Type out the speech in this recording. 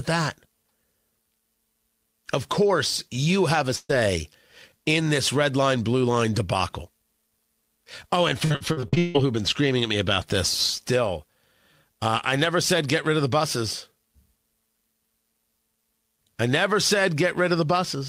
that. Of course, you have a say in this red line, blue line debacle. Oh, and for, for the people who've been screaming at me about this still, uh, I never said get rid of the buses. I never said get rid of the buses.